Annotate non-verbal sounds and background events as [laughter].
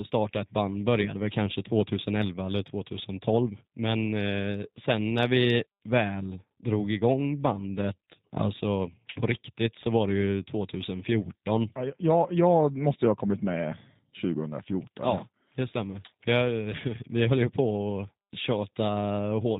att starta ett band började väl kanske 2011 eller 2012. Men eh, sen när vi väl drog igång bandet, alltså på riktigt så var det ju 2014. Ja, jag, jag måste ju ha kommit med 2014. Ja, ja. det stämmer. För jag, [laughs] vi höll ju på tjata hål